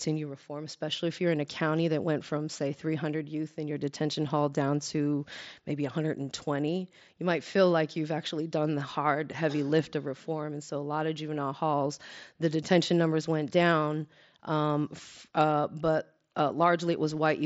continue reform, especially if you're in a county that went from, say, 300 youth in your detention hall down to maybe 120. You might feel like you've actually done the hard, heavy lift of reform. And so, a lot of juvenile halls, the detention numbers went down, um, f- uh, but uh, largely it was white